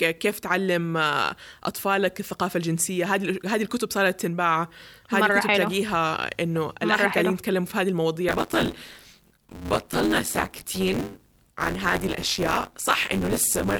كيف تعلم آه، اطفالك الثقافه الجنسيه هذه هذه الكتب صارت تنباع هذه الكتب حلو. تلاقيها انه الاهل قاعدين يتكلموا في هذه المواضيع بطل بطلنا ساكتين عن هذه الاشياء صح انه لسه مره